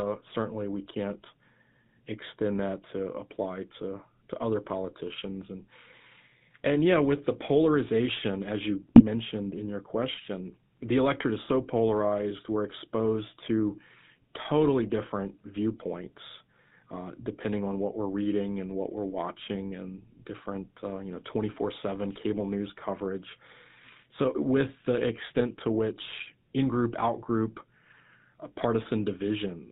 certainly we can't extend that to apply to, to other politicians. And and yeah, with the polarization, as you mentioned in your question, the electorate is so polarized, we're exposed to totally different viewpoints. Uh, depending on what we're reading and what we're watching and different uh, you know 24-7 cable news coverage so, with the extent to which in group, out group, uh, partisan divisions